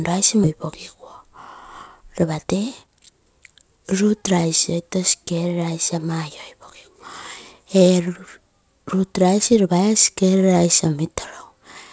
rice otoi pogigao. Ropa tee roots rice oito skel rice-rice ama oioipogiguo. Eee roots rice ropa ee skel rice omitorogu.